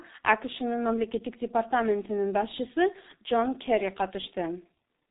АКШнын Мамлекеттик департаментинин башчысы Жон Керри катышты.